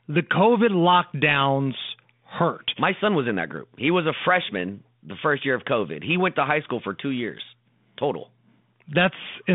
the COVID lockdowns hurt. My son was in that group. He was a freshman the first year of COVID. He went to high school for two years total. That's